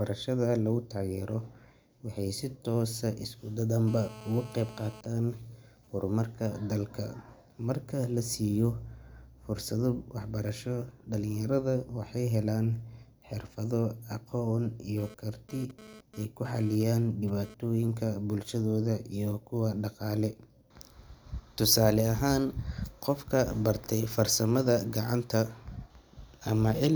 waxbarashada lagu taageero, waxay si toos ah iyo si dadbanba uga qaybqaataan horumarka dalka. Marka la siiyo fursado waxbarasho, dhallinyarada waxay helaan xirfado, aqoon iyo karti ay ku xalliyaan dhibaatooyinka bulshadooda iyo kuwa dhaqaale. Tusaale ahaan, qofka bartay farsamada gacanta ama